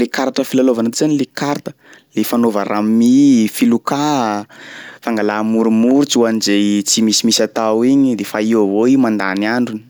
le karatra filalaovana ty zany le karta le fanaova rami, filokà, fangalà moromorotro ho an'zay tsy misimisy atao igny de fa eo avao i mandany androny.